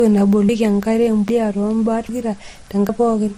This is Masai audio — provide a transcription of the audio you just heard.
nabolunyieki enkare empulia too mbat pokira tenkata pookin.